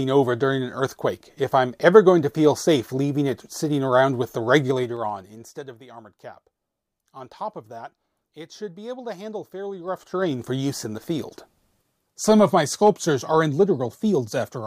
over during an earthquake if I'm ever going to feel safe leaving it sitting around with the regulator on instead of the armored cap. On top of that, it should be able to handle fairly rough terrain for use in the field. Some of my sculptures are in literal fields, after